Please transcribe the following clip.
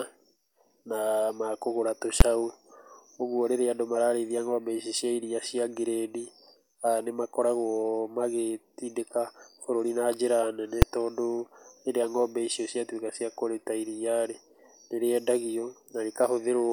na makũgũra tũcau. Ũguo rĩrĩa andũ mararĩithia ng'ombe ici cia iria cia ngirĩndi, nĩ makoragũo magĩtindĩka bũrũri na njĩra nene tondũ rĩrĩa ng'ombe icio ciatuĩka cia kũruta iria rĩ, nĩ rĩendagio na rĩkahũthĩrwo